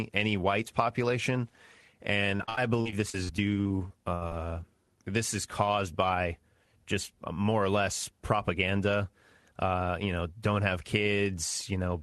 any white population, and I believe this is due. Uh, this is caused by just more or less propaganda uh, you know, don't have kids, you know,